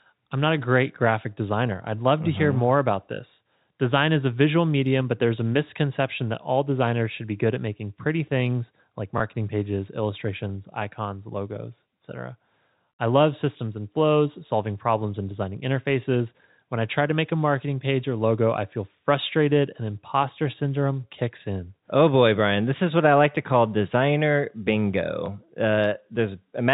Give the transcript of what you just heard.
I'm not a great graphic designer. I'd love to mm-hmm. hear more about this. Design is a visual medium, but there's a misconception that all designers should be good at making pretty things like marketing pages, illustrations, icons, logos, etc. I love systems and flows, solving problems and designing interfaces. When I try to make a marketing page or logo, I feel frustrated and imposter syndrome kicks in. Oh boy, Brian, this is what I like to call designer bingo. Uh, there's imagine